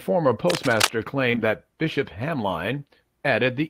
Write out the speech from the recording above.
former postmaster claimed that Bishop Hamline added the